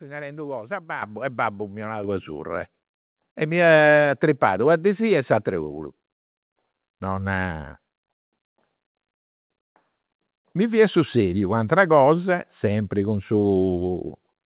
narendi cosa a babbu e babbu mi 'onat una surra. E mi atripat una dì sì e s'atera puru, non. Mi fia sussediu u'atera cosa, sempri cun su